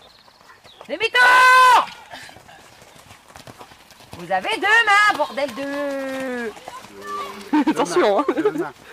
Demi-tour Vous avez deux mains, bordel de... Attention hein.